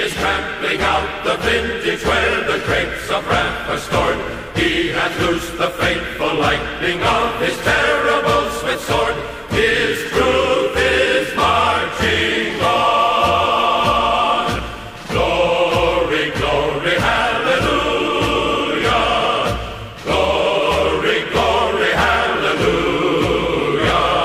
is trampling out the vintage where the grapes of wrath are stored. He has loosed the fateful lightning of his terrible swift sword. His true